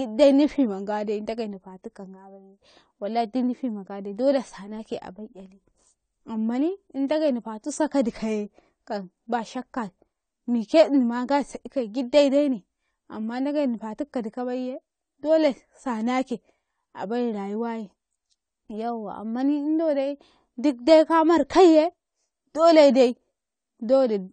gid dai nufi manngadai Ndagei nufatukan ngabaiye walladu nufi man ngadai dole sa naike a abi "yalii ammani in ndagei nufatu sakadikaye kan ba shakka mike innima nai sa kai gid dai-dai ne amman Ndagei nufatak ka dika baiyye dole sanake a bai rayuwa, yawwa ammani indodai duk dai ka markaye dolei dai do